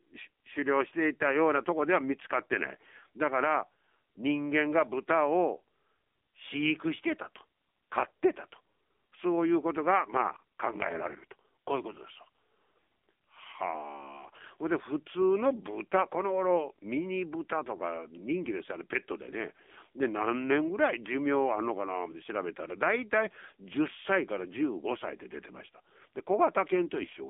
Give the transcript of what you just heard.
ー、狩猟していたようなとこでは見つかってない。だから人間が豚を飼育してたと飼ってたとそういうことがまあ考えられるとこういうことですわ。はあほいで普通の豚この頃ミニ豚とか人気ですよねペットでねで何年ぐらい寿命あんのかなって調べたら大体10歳から15歳で出てましたで小型犬と一緒